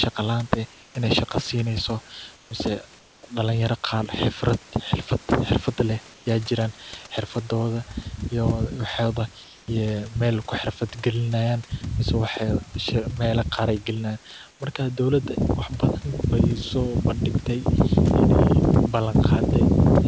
inaay shaqo sineyso, kuwa xurfada leh, meela qaar ayeey